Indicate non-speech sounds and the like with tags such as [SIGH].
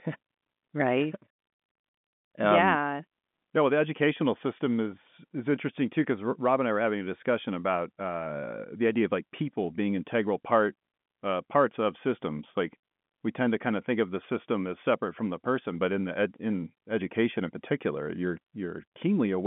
right. [LAUGHS] Um, yeah. Yeah, well, the educational system is is interesting too because Robb and I were having a discussion about uh, the idea of like people being integral part uh, parts of systems. Like we tend to kind of think of the system as separate from the person, but in the ed- in education in particular, you're you're keenly